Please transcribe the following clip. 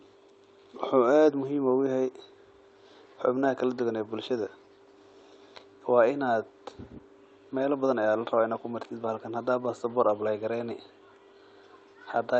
wuxuu aad muhiim ogu yahay xubnaha kala duwan ee bulshaada waa in aa mela badan aya larawa in aa kumartid hada basabor apply gareyni hada